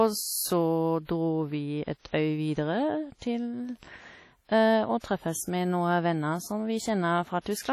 så dro vi et øy videre, til å treffes med noe venner som vi kjenner fra